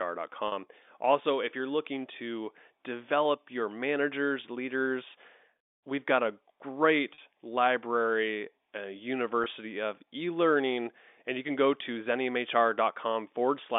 Also, if you're looking to develop your managers, leaders, we've got a great library, a university of e learning, and you can go to xeniumhr.com forward slash